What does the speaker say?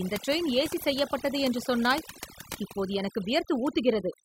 இந்த train AC செய்யப்பட்டது என்று சொன்னாய், இப்போது எனக்கு வியர்த்து ஊத்துகிறது.